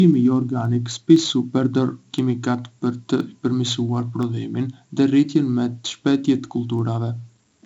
jo organik shpissu përdor kimikate për të përmirësuar prodhimin dhe rritjen më të shpejtë të kulturave.